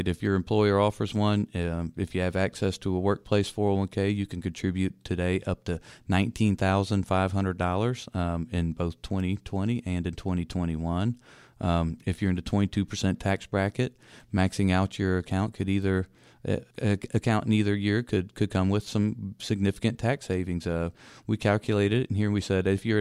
If your employer offers one, um, if you have access to a workplace 401k, you can contribute today up to nineteen thousand five hundred dollars um, in both 2020 and in 2021. Um, if you're in the 22% tax bracket, maxing out your account could either account in either year could could come with some significant tax savings. Uh, we calculated it, and here we said if you're